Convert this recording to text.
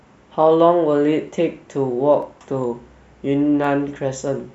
how long will it take to walk to Yunnan Crescent